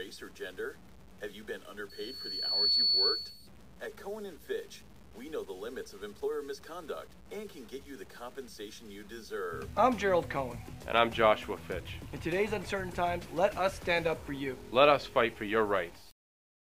race or gender? Have you been underpaid for the hours you've worked? At Cohen and Fitch, we know the limits of employer misconduct and can get you the compensation you deserve. I'm Gerald Cohen. And I'm Joshua Fitch. In today's uncertain times, let us stand up for you. Let us fight for your rights.